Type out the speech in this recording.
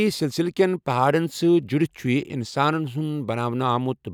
سلسِلہٕ کٮ۪ن پہاڑَن سۭتۍ جڑِتھ چھُ یہِ انسانَن ہُنٛد بناونہٕ آمُت